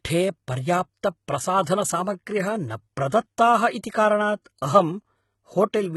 पर्याप्तप्रसाधनसामग्र्यः न प्रदत्ताः इति कारणात् अहं होटेल्विषये